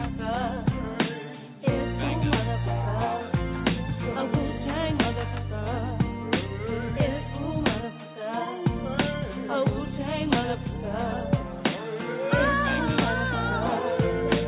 another love.